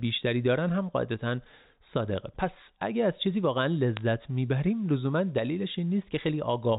بیشتری دارن هم قاعدتا صادقه پس اگه از چیزی واقعا لذت میبریم لزوما دلیلش این نیست که خیلی آگاهانه